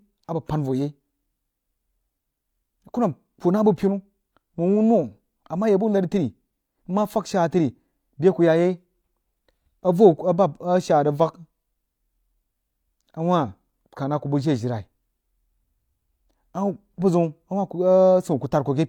abəg pan vohyei a kurumam puoh na bəg pennu wuoh-wunno ama yata buh nani tri nma fəg shaa tri beh aku ya yei a vau a shaa rig vak awah kangha naku jire ajinai a bəgziu, a wah a asiu ku tad ku keh